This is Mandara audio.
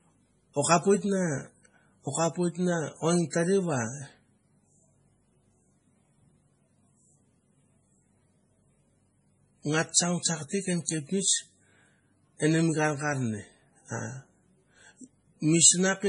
a kapoit na o kapoit na ong tare va ngat tsang vatsak te ken kepnets ene mi gargar ne, ah misna